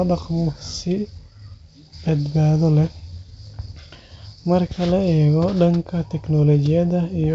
dhaqmo si badbaado leh. Marka la eego dhanka teknoolajiyadda iyo